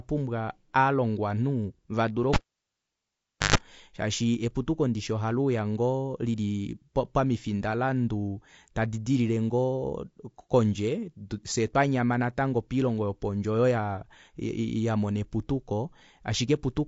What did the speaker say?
oshapumbwa ovalongwanhu vadule shaashi eputuko ndishi ohali uya ngoo lili pamifinda landu tadi dilile ngoo kondje fyee twanyama natango poilongo yopondje oyo yamona eputuko ashike eputuko